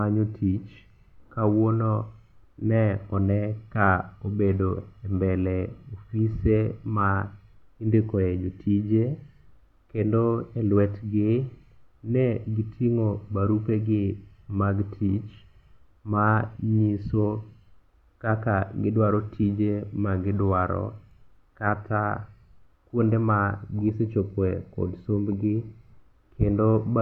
manyo tich kawuono ne one ka obedo e mbele ofise ma indikoe jotije, kendo e lwetgi ne giting'o barupegi mag tich ma nyiso kaka gidwaro tije magidwaro kata kuonde magisechopoe kod sombgi kendo